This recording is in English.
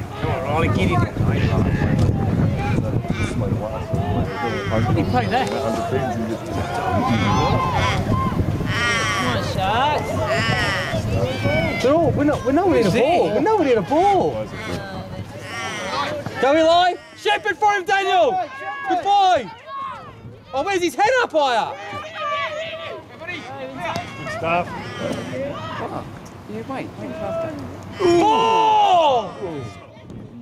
playing They're all, we're not, we're not near the ball. We're nowhere near the ball. Going live. Shepherd for him, Daniel. Shepherd, Shepherd. Good boy. Oh, where's his head up higher? Good stuff. Yeah, wait, wait faster. Ball!